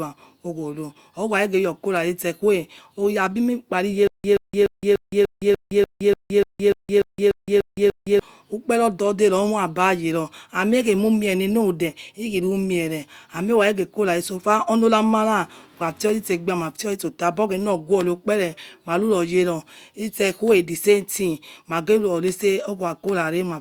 oghoro, oghore ghere kuara itse whe abici hikpa yele ukpere odoge lomoi abai tero aime khy mie eyere aimie ogho kha da kora oe sofar oyorama ra ufio itse gbia ma fil itso ta obo ghoro ukpere mai khu yereo ikho khi the same thing ogho kha kora ma